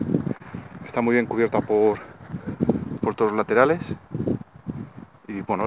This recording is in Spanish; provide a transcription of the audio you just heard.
está muy bien cubierta por, por todos los laterales y, bueno,